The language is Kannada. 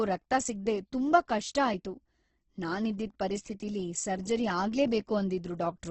ರಕ್ತ ಸಿಗ್ದೇ ತುಂಬಾ ಕಷ್ಟ ಆಯ್ತು. ನಾನಿದ್ದಿದ್‌ ಪರಿಸ್ಥಿತಿಲಿ ಸರ್ಜರಿ ಆಗ್ಲೇಬೇಕು ಅಂದಿದ್ರು ಡಾಕ್ಟ್ರು.